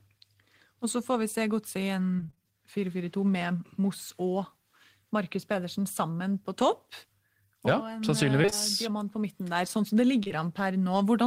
Og så får vi se godset i en 4-4-2 med Moss og Markus Pedersen sammen på topp. Og ja, sannsynligvis. Og eh, en diamant på midten der, sånn som det ligger an per nå. Hvordan,